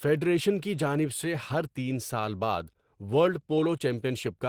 federation کی جانب سے ہر تین سال بعد ورلڈ پولو چیمپئن شپ کا